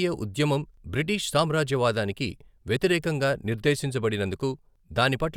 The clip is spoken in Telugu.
ఉద్యమం బ్రిటీష్ సామ్రాజ్యవాదానికి వ్యతిరేకంగా నిర్దేశించబడినందుకు దాని పట్ల